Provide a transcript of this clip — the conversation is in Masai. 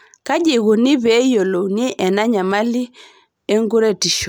Kaji eikoni pee eyiolouni ena nyamali e enkuretisho.